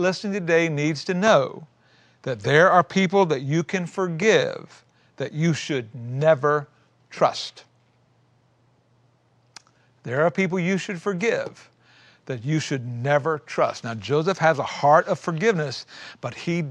listening today needs to know that there are people that you can forgive that you should never trust. There are people you should forgive that you should never trust. Now, Joseph has a heart of forgiveness, but he